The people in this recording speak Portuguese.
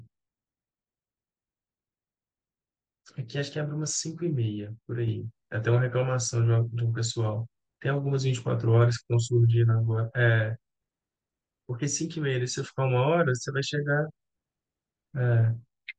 Aqui acho que abre umas 5 e meia, por aí. É Até uma reclamação de, uma- de um pessoal. Tem algumas vinte e quatro horas que estão surgindo agora. É, porque 5 e meia, ali, se você ficar uma hora, você vai chegar. É,